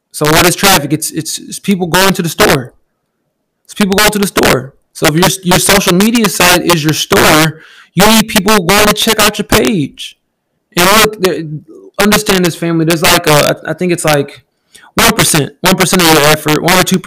So what is traffic? It's it's, it's people going to the store. It's people going to the store. So if your your social media site is your store, you need people going to check out your page. And look, there, understand this family. There's like a I think it's like one percent, one percent of your effort, one or two